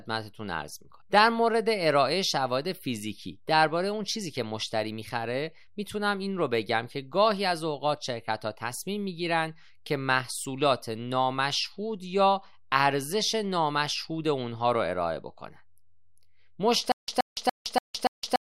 خدمتتون عرض میکنم در مورد ارائه شواهد فیزیکی درباره اون چیزی که مشتری میخره میتونم این رو بگم که گاهی از اوقات شرکت ها تصمیم میگیرن که محصولات نامشهود یا ارزش نامشهود اونها رو ارائه بکنن مشتری سریالی